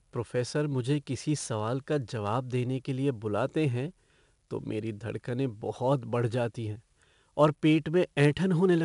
professor मुझे किसी सवाल का जवाब देने के लिए बुलाते हैं तो मेरी धड़कनें बहुत बढ़ जाती हैं और पेट में ऐंठन होने